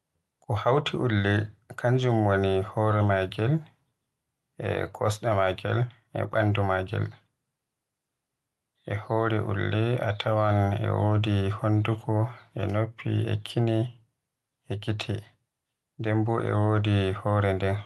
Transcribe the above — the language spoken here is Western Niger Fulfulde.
ko hawti Ulle kanjum woni hore maagel, e kesde maagel, e bandu maagel. e hore ulle a tawan e wodi honduko e noffi, e kine e gite, nden bo e wodi hore nden.